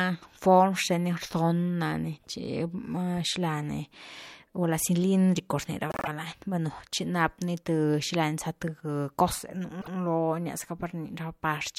form xthen ni rdond nani, chi xilani, gula cilíndrico rni ra’va ni, bueno chi nap ni th, xila ni za th cose nú loni rnia zacka par ché